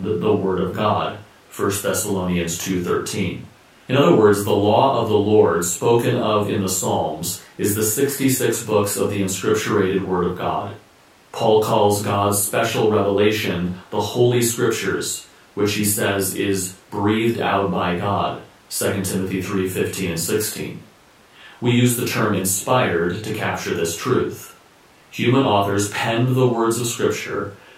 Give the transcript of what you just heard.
the Word of God, 1 Thessalonians 2.13. In other words, the law of the Lord spoken of in the Psalms is the 66 books of the inscripturated Word of God. Paul calls God's special revelation the Holy Scriptures, which he says is breathed out by God, 2 Timothy 3:15 and 16. We use the term inspired to capture this truth. Human authors penned the words of Scripture,